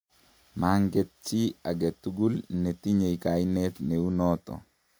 manget chii age tugul ne tinyei kainet neu noto